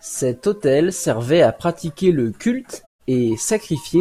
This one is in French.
Cet autel servait à pratiquer le culte et sacrifier